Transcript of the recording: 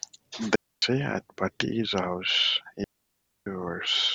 say at Patti's house he hours